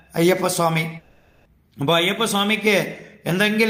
അയ്യപ്പസ്വാമി അപ്പോൾ അയ്യപ്പസ്വാമിക്ക് എന്തെങ്കിലും